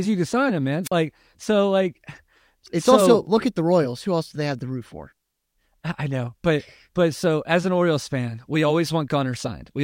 as you can sign them, man. Like so, like it's so, also look at the Royals. Who else do they have the roof for? I know, but but so as an Orioles fan, we always want Gunnar signed. We